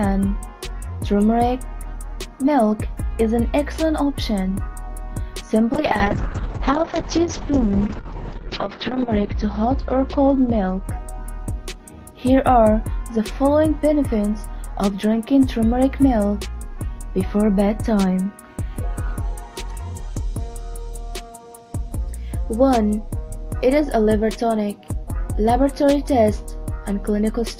fan, turmeric milk is an excellent option. Simply add half a teaspoon of turmeric to hot or cold milk here are the following benefits of drinking turmeric milk before bedtime 1. It is a liver tonic. Laboratory tests and clinical